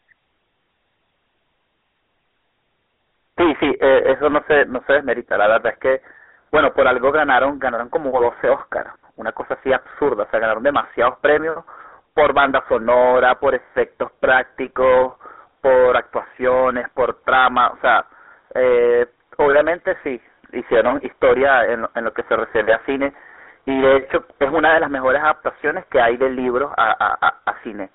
Sí, sí, eh, eso no se, no se desmerita. La verdad es que, bueno, por algo ganaron, ganaron como 12 Oscars. Una cosa así absurda. O sea, ganaron demasiados premios por banda sonora, por efectos prácticos, por actuaciones, por trama. O sea, eh, obviamente sí, hicieron historia en, lo en lo que se refiere a cine. Y de hecho, es una de las mejores adaptaciones que hay de libros a, a- a- a cine.